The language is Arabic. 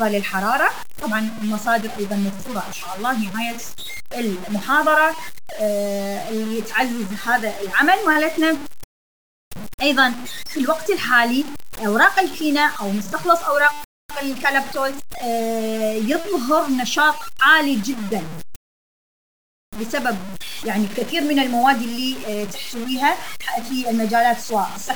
للحراره طبعا المصادر ايضا مذكوره ان شاء الله نهايه المحاضره آه، اللي تعزز هذا العمل مالتنا ايضا في الوقت الحالي اوراق الكينا او مستخلص اوراق الكالبتوز آه، يظهر نشاط عالي جدا بسبب يعني الكثير من المواد اللي آه، تحتويها في المجالات سواء تستخدم